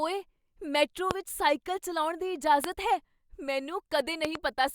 ਓਏ! ਮੈਟਰੋ ਵਿੱਚ ਸਾਈਕਲ ਚੱਲਾਉਣ ਦੀ ਇਜਾਜ਼ਤ ਹੈ। ਮੈਨੂੰ ਕਦੇ ਨਹੀਂ ਪਤਾ